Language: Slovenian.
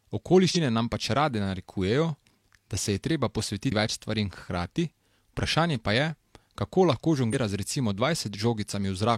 Okoliščine nam pač rade narekujejo, da se je treba posvetiti več stvarem hkrati, vprašanje pa je, kako lahko žonglira z recimo dvajset žogicami v